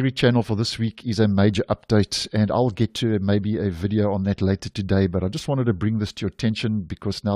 channel for this week is a major update, and I'll get to maybe a video on that later today. But I just wanted to bring this to your attention because now